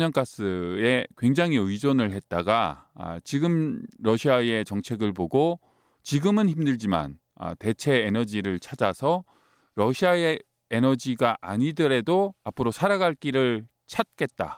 천연가스에 굉장히 의존을 했다가 아, 지금 러시아의 정책을 보고 지금은 힘들지만 아, 대체 에너지를 찾아서 러시아의 에너지가 아니더라도 앞으로 살아갈 길을 찾겠다.